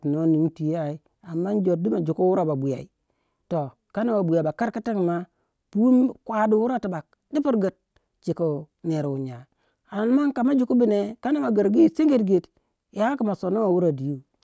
ti no nin twi, ai anda jor du ma juku wurei babuyai toh ka na babuya bakirkitin ma pu kwadi wure tibak chika nerwu nya ka ma jukubu ne kana ma girgi ya ki masomo wurei di